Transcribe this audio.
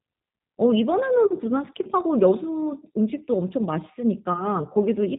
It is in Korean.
어, 이번에는 부산 스킵하고 여수 음식도 엄청 맛있으니까 거기도